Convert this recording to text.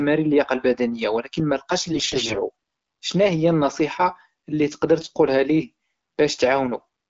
التمارين ديال اللياقة البدنية ولكن معرفش كيفاش، شناهيا النصيحة اللي تقولها ليه باش تعاونو!؟